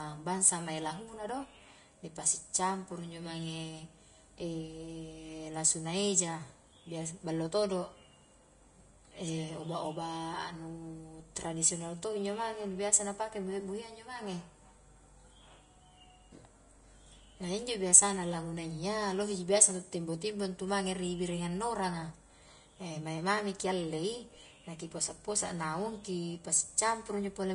bangsa mae lahuna do, ni pasi campuru injo mange lasuna eja, biasa ballo todo obat-obat nu tradisional to injo mange biasa na pake bohe-bohe a injo mange, injo biasana lahunayya loheji biasa nu timbo-timbo intu mange ri biring annorang a, mae mamaki allei naki posa-posa naung ki pasi campuru injo pole